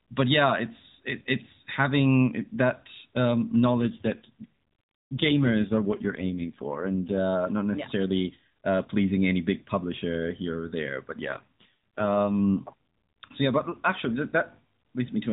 but yeah it's it, it's having that um, knowledge that gamers are what you're aiming for and uh, not necessarily yeah. uh, pleasing any big publisher here or there but yeah um, so yeah but actually that, that leads me to